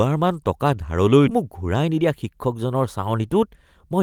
দুবাৰমান টকা ধাৰলৈ মোক ঘূৰাই নিদিয়া শিক্ষকজনৰ চাৱনিটোত মই